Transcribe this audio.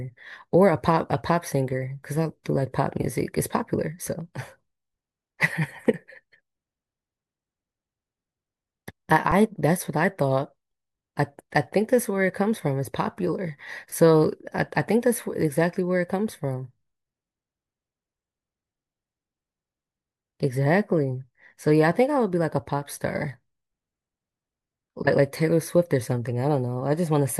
or a pop a pop singer because I do like pop music. It's popular, so I, I that's what I thought. I I think that's where it comes from. It's popular. So I, I think that's wh- exactly where it comes from. Exactly. So yeah, I think I would be like a pop star. Like like Taylor Swift or something. I don't know. I just want to sell